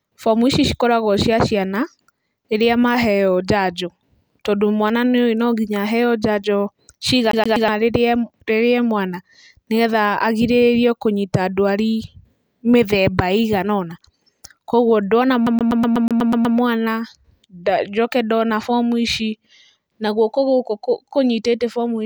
bomu ici cikoragwo cia ciana, rĩrĩa maheyo njanjo, tondũ mwana nĩ ũwĩ no nginya aheo njanjo cigana ũna rĩrĩa e mwana, nĩgetha arigĩrĩrie kũnyita ndwari mĩthemba ĩigana ũna. Koguo ndona mwana na njoke ndona bomu ici na guoko gũkũ kũnyitĩte bomu